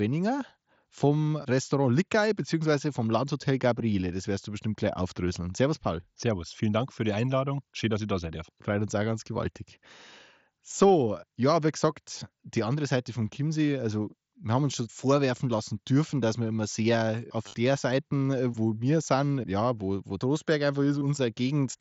Wenninger vom Restaurant Lickei bzw. vom Landhotel Gabriele. Das wirst du bestimmt gleich aufdröseln. Servus, Paul. Servus, vielen Dank für die Einladung. Schön, dass ich da sein darf. Freut uns auch ganz gewaltig. So, ja, wie gesagt, die andere Seite vom Chiemsee, also wir haben uns schon vorwerfen lassen dürfen, dass wir immer sehr auf der Seite, äh, wo wir sind, ja, wo, wo Trostberg einfach ist, unsere Gegend,